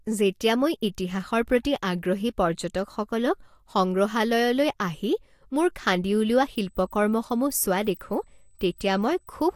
যেতিয়া মই ইতিহাসৰ প্ৰতি আগ্ৰহী পৰ্য্যটকসকলক সংগ্ৰহালয়লৈ আহি মোৰ খান্দি উলিওৱা শিল্পকৰ্মসমূহ চোৱা দেখোঁ তেতিয়া মই খুব